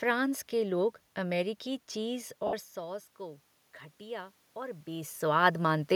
France के लोग अमेरिकी चीज़ और सॉस को घटिया और बेस्वाद मानते